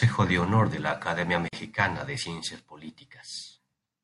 de Honor de la Academia Mexicana de Ciencias Políticas.